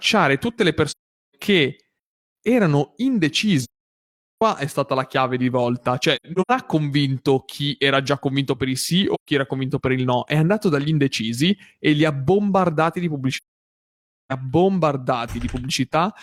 tracciare tutte le che erano indecise. qua è stata la chiave di volta, cioè non ha convinto chi era già convinto per il sì o chi era convinto per il no, è andato dagli indecisi e li ha bombardati di pubblicità ha bombardati di pubblicità